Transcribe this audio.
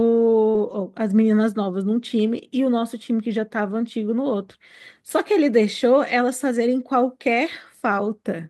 ou, as meninas novas num time e o nosso time que já estava antigo no outro. Só que ele deixou elas fazerem qualquer falta,